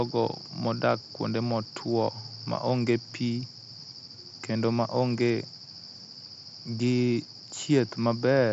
jogo modak kuonde motiuo maonge pi kendo maonge gi thieth maber